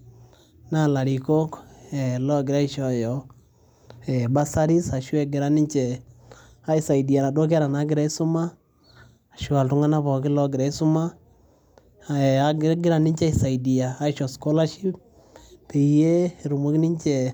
naa ilarikok ogira aishooyo Bursuries arashu egira ninje aisaidia inadui kera nagira aisuma, arashuu aa iltunganak pookin oo gira aisuma egira ninje aisaidia aisho scholarship peyie etumokini ninje